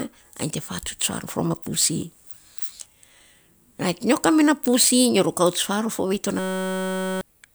ainy te fatsuts farof rom a pussy, rait nyo kamena pussy, nyo kamena pussy, nyo rukauts farof ovei to na